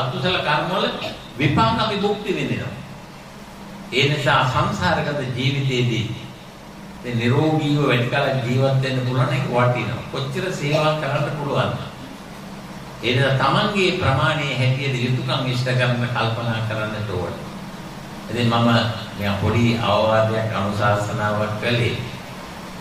කර්මවල විපාක අපි භුක්ති විඳිනවා. ඒ නිසා සංසාරගත ජීවිතයේදී මේ නිරෝගීව වැඩි කාලයක් ජීවත් වෙන්න පුළුවන් ඒක වටිනවා. කොච්චර සේවා කරන්න පුළුවන්ද? ඒ නිසා Tamanගේ ප්‍රමාණයේ හැටියට යුතුයකම් ඉෂ්ට කරන්න කල්පනා කරන්න ඕනේ. ඉතින් මම මෙයා පොඩි අවවාදයක් අනුශාසනාවක් කළේ